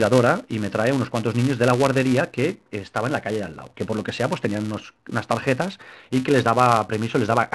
cuidadora y me trae unos cuantos niños de la guardería que estaba en la calle de al lado, que por lo que sea, pues tenían unos- unas tarjetas y que les daba permiso, les daba